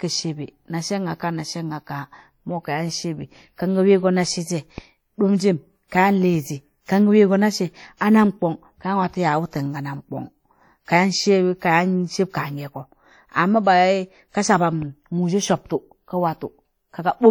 ka sẹbẹ nasẹn gaka nasẹn gaka mọ kayan sẹbị kanga wẹgọ nasịzẹ dụmjị kayan lịịzị kanga wẹgọ nasẹ anam kọn kayan watọ yaịz wụtẹn ka nam kọn ka yaan sẹb kayaan sẹb kaan gẹkọ amma ba wai ka sabam mụjẹ sọbtọ ka watọ kaga